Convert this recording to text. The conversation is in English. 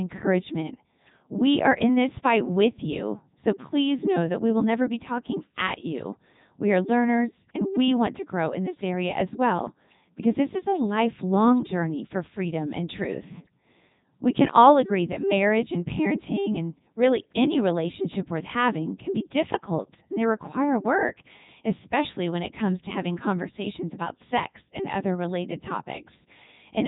encouragement. We are in this fight with you, so please know that we will never be talking at you. We are learners and we want to grow in this area as well, because this is a lifelong journey for freedom and truth. We can all agree that marriage and parenting and really any relationship worth having, can be difficult and they require work, especially when it comes to having conversations about sex and other related topics. And